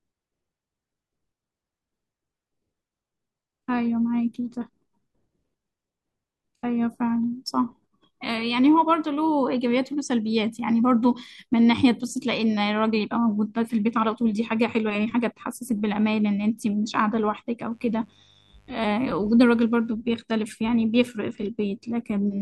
ايوه معاكي ده ايوه فعلا صح آه، يعني هو برضه له ايجابيات وله سلبيات يعني برضه من ناحيه بص تلاقي ان الراجل يبقى موجود بقى في البيت على طول دي حاجه حلوه يعني حاجه بتحسسك بالامان ان انت مش قاعده لوحدك او كده آه، وجود الراجل برضه بيختلف يعني بيفرق في البيت لكن